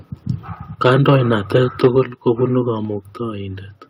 Kandoinatet tukul kopunu Kamuktaindet